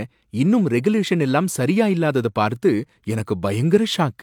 இன்னும் ரெகுலேஷன் எல்லாம் சரியா இல்லாதத பார்த்து எனக்கு பயங்கர ஷாக்.